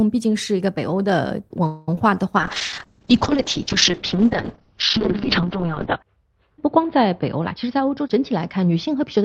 我们毕竟是一个北欧的文化的话，equality 就是平等是非常重要的。不光在北欧啦，其实在欧洲整体来看，女性喝啤酒的